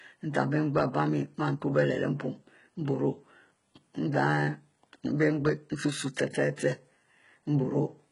nzam-bienghieh nguie-guieh bie nghieh zam bie nghieh-lbie miel, nghieh leh mupon